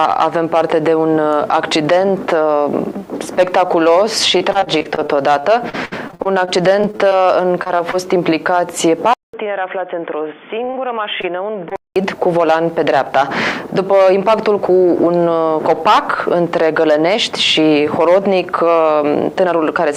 avem parte de un uh, accident uh, spectaculos și tragic totodată un accident uh, în care au fost implicați patru tineri aflați într-o singură mașină, un bolid cu volan pe dreapta. După impactul cu un uh, copac între Gălănești și Horodnic, uh, tânărul care